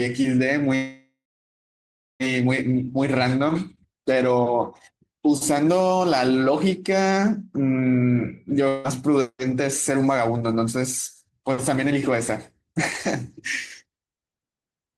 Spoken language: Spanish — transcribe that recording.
X D muy, muy, muy random, pero usando la lógica, mm, yo más prudente es ser un vagabundo, entonces, pues también elijo esa.